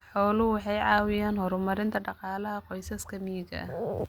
Xooluhu waxay caawiyaan horumarinta dhaqaalaha qoysaska miyiga ah.